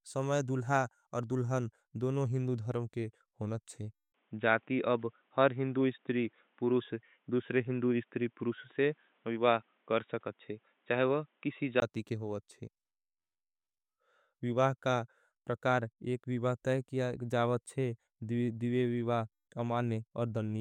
समय दुलहा और दुलहन दुनों हिंदु धर्म के होगा चाहते हैं। जाती अब हर हिंदु इस्तिरी पुरुष, दुषरे हिंदु इस्तिरी पुरुष से विवा कर सकते हैं चाहिए वह किसी जाती के होगा चाहिए। विवा का प्रकार एक विवा तैक जावते हैं दिवे विवा अमाने और दन्ये